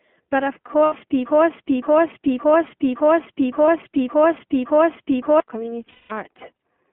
but of course people of community art